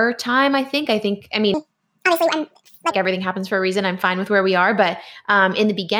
time. I think, I think, I mean, obviously I'm like everything happens for a reason. I'm fine with where we are. But um, in the beginning,